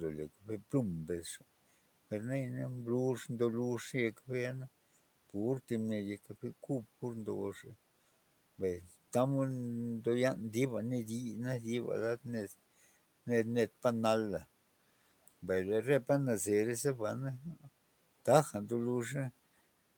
ndole cafe plum mbes xa, per naya na mblux ndolux re kafe yana pur thib ned ya kafe kub pur odogoxa, mbay tamod ndoyan dib a ned yi na dib a lad ned ned- ned pa nala, mbay re palad nazere ba aa taja ndoluxa,